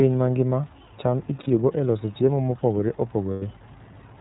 piny mangima, cham itiyogo e loso chiemo mopogore opogore.